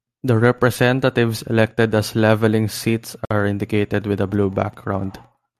The representatives elected as leveling seats are indicated with a blue background.